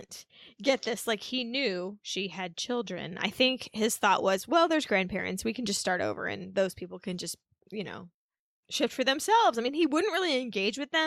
get this. Like, he knew she had children. I think his thought was, well, there's grandparents. We can just start over, and those people can just, you know, shift for themselves. I mean, he wouldn't really engage with them,